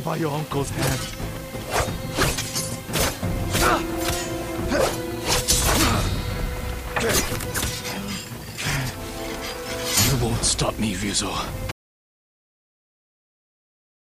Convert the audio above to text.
by your uncle's hand. You won't stop me, Ryuzo.